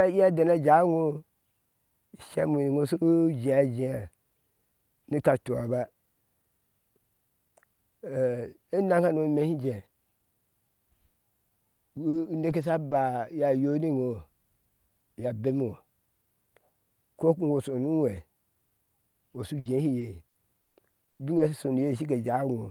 iya dene ajaiiŋo isheu eŋo ishewe ŋo shu jeajea nika tuaba enaŋhano meshi jee uu neka sha ba yoayo niiŋo iye bemi ŋo koku ŋo shonu u wee ŋo shu jehiye ubinne ye sha shoniye shike jaiwŋo